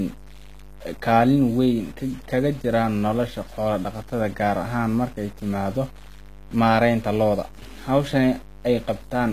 kaalin weyn kaga jiraan nolosha xoolo-dhaqatada, gaar ahaan marka ay timaaddo maaraynta lo'da. Hawsha ay qabtaan